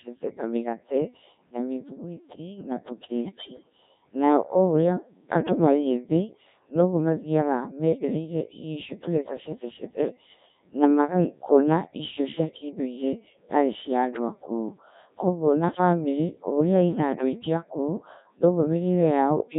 ta mĩgate, na mĩthugwiti, na tũkeki, nayo o ũrĩa andũ marĩethĩ, noguo mathiaga mendereire irio icio tũreta cebecebe, na magakĩona icio cĩa kĩndũire tarĩ cia andũ akũrũ. Koguo ona bamĩrĩ o ũrĩa ina andũ aingĩ akũrũ, noguo mĩrĩre yao